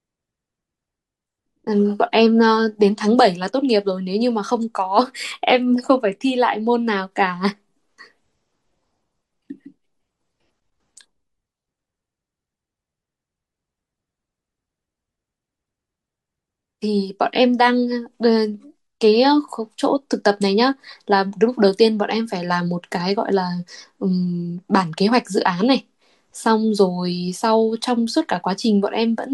Ừ, Bọn em ờ, đến tháng 7 là tốt nghiệp rồi nếu như mà không có em không phải thi lại môn nào cả thì bọn em đang ờ, cái khu- chỗ thực tập này nhá là đúng lúc đầu tiên bọn em phải làm một cái gọi là ừm, bản kế hoạch dự án này xong rồi sau trong suốt cả quá trình bọn em vẫn